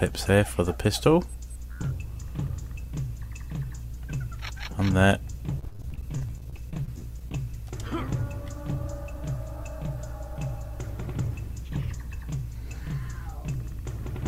clips there for the pistol. And that